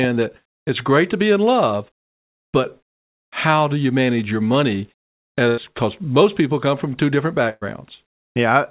that it's great to be in love, but how do you manage your money? As because most people come from two different backgrounds. Yeah,